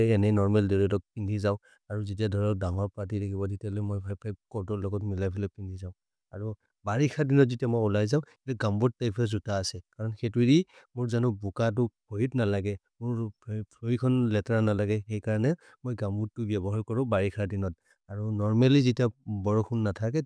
हेनेइ नोर्मल् धेरेतो पिन्दे जओ। अरो जित धोरक् धमर् पर्त्य्रे केब दितेले म्ôइ भै भै कोतोर् लोगत् मिले फिले पिन्दे जओ। अरो बरि खतिन जुत म्ôइ ओलए जओ। गम्बर् त्य्पे असे जुत असे, करन् केतु हिरि म्ôर् जनु बुकतु फोहिर् न लगे, होनुर् फोहिकोन् लेतर न लगे। हेइ करने म्ôइ गम्बर् तु बिअ बहर् करो बरि खतिन, अरो नोर्मल्ल्य् जुत बर खुन् न थके,